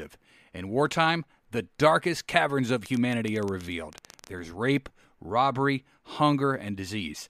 In wartime, the darkest caverns of humanity are revealed. There's rape, robbery, hunger, and disease.